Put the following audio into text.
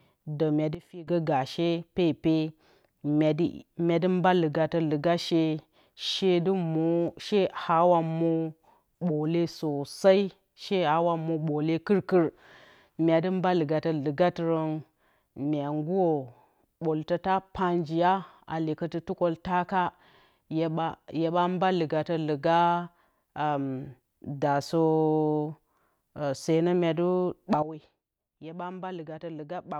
Dǝ mye dǝ figǝ gashee pepe myedɨ mbalǝgatǝ lǝga shee shee don mǝ shee aawa mǝ ɓoole sǝse, shee aawa mǝ ɓoole kɨrkɨr mydɨ mba lǝgatǝ lǝgatǝrǝn mye ngurǝ ɓooltǝ taa pa njiya a lɨkɨtɨ tǝkǝltaka hyeɓa mba lǝgatǝ lǝgadaasǝ senǝ ɓawe hyeɓa mba lǝgatǝ lǝga